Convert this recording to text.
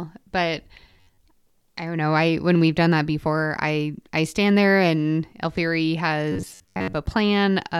but I don't know. I when we've done that before, I I stand there and Elfiri has kind of a plan